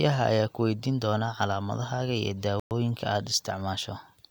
ayaa ku weydiin doona calaamadahaaga iyo daawooyinka aad isticmaasho.